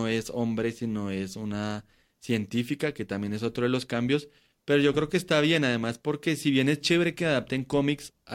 es hombre, sino es una científica, que también es otro de los cambios. Pero yo creo que está bien, además, porque si bien es chévere que adapten cómics